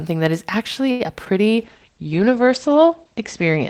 something that is actually a pretty universal experience.